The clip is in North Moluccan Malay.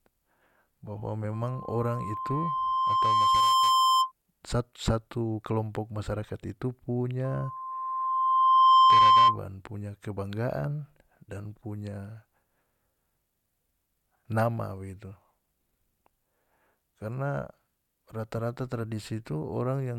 bahwa memang orang itu atau masyarakat satu kelompok masyarakat itu punya peradaban punya kebanggaan dan punya nama bagitu karna rata-rata tradisi itu orang yang